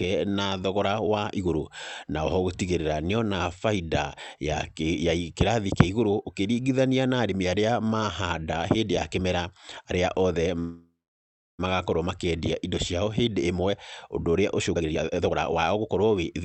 na thogora wa igũrũ. Na oho gũtigĩrĩra nĩ ona bainda ya ya kĩrathi kĩa igũrũ ũkĩringithania na arĩmi arĩa mahanda hĩndĩ ya kĩmera arĩa othe magakorwo makĩendia indo ciao hĩndĩ ĩmwe, ũndũ ũrĩa ũcũngagĩrĩria thogora wao gũkorwo wĩ